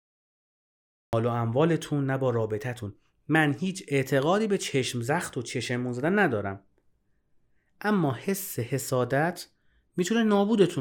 مال و اموالتون نه با رابطتون من هیچ اعتقادی به چشم زخت و چشم زدن ندارم اما حس حسادت میتونه نابودتون